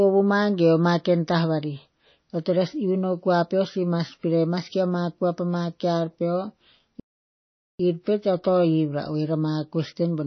vo ma ge ma ken tah vari. Eo to nes iuh no kua peo sih mas pireh, mask ama kua pa ma kear peo. Ir pet eo to hiv ra oer ama question